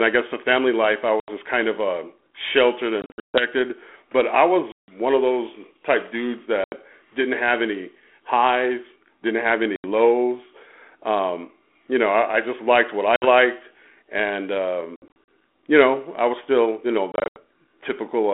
I guess the family life, I was just kind of uh, sheltered and protected. But I was one of those type dudes that didn't have any highs, didn't have any lows. Um, you know, I, I, just liked what I liked. And, um, you know, I was still, you know, that typical